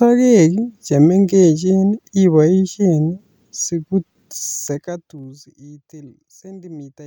sokek che mengechen iboisie secateurs itil sentimitaishek